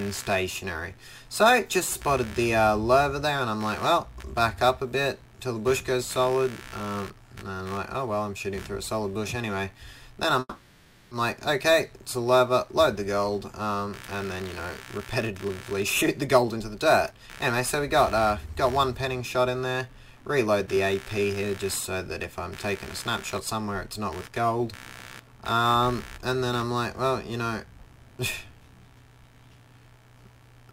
stationary. So just spotted the uh, there and I'm like, well, back up a bit till the bush goes solid. Um, and I'm like, oh well, I'm shooting through a solid bush anyway. Then I'm like, okay, it's a Löwe. load the gold, um, and then, you know, repetitively shoot the gold into the dirt. Anyway, so we got, uh, got one penning shot in there reload the AP here just so that if I'm taking a snapshot somewhere it's not with gold. Um, and then I'm like, well, you know,